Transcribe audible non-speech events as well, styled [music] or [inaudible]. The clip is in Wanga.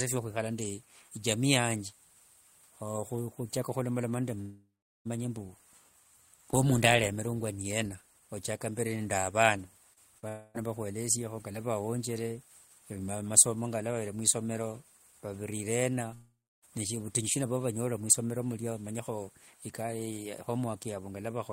vya hwihala nde ijamii yanje. Ohuchaka hulomaloma nde emanye mbu omundu aremerwanga ni yena. Ochaka mberi nde abana, bana bano bahwelezeho ngalwa baonjere, amasomo ngalwa babere mwisomero babirire yena, butinyu shina bwa banyorere mwisomero murya omanyeho [hesitation] homework yabu ngalwa